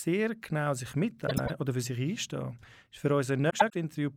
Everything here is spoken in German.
sehr genau sich mitteilen oder für sich einstehen, ist für unseren nächsten